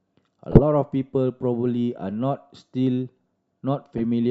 a lot of people probably are not still not familiar